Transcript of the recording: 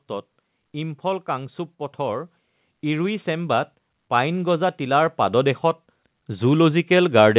দূৰত্বত, ইম্ফল-কাংচুপ পথৰ ইৰোইচেম্বাত পাইন গজা টিলাৰ পাদদেশত জুলজিকেল গাৰ্ডেন